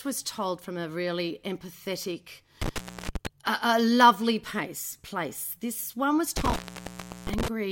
was told from a really empathetic, a, a lovely pace, place. This one was angry,